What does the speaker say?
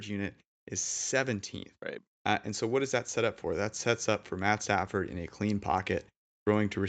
unit is 17th. Right. Uh, and so, what does that set up for? That sets up for Matt Stafford in a clean pocket, throwing to receivers